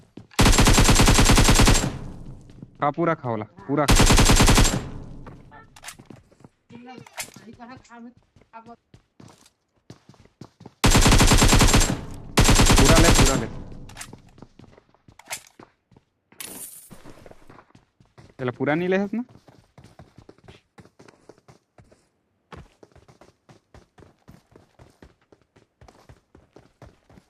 खा पूरा खाओला पूरा खा त्याला पुराणी लिहायच ना